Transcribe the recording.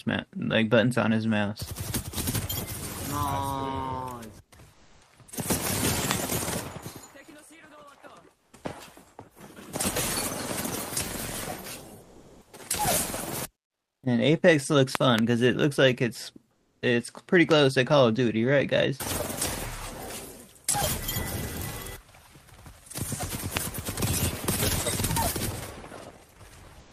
mouse, like buttons on his mouse. Aww. And Apex looks fun because it looks like it's it's pretty close to Call of Duty, right, guys?